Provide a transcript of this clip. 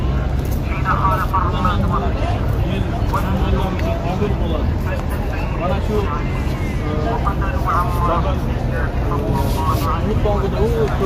ağır olan Bana şu yarata